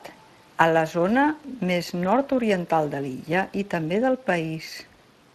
a la zona més nord-oriental de l'illa i també del país.